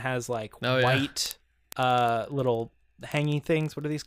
has like oh, white uh, little hanging things. What are these